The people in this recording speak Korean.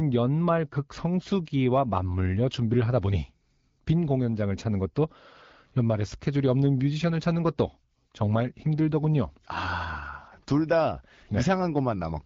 연말 극성수기와 맞물려 준비를 하다 보니 빈 공연장을 찾는 것도 연말에 스케줄이 없는 뮤지션을 찾는 것도 정말 힘들더군요. 아, 둘다 네. 이상한 것만